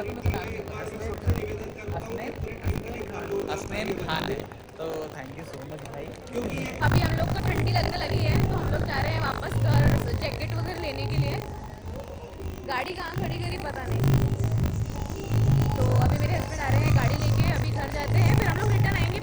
दो असनैन खान है तो थैंक यू सो मच भाई अभी हम लोग को ठंडी लगने लगी है तो हम लोग जा रहे हैं वापस घर जैकेट वगैरह लेने के लिए गाड़ी कहाँ खड़ी करी पता नहीं तो अभी मेरे हस्बैंड आ रहे हैं गाड़ी लेके अभी घर जाते हैं फिर हम लोग रिटर्न आएंगे